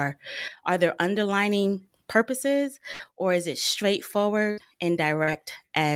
Are there underlining purposes or is it straightforward and direct as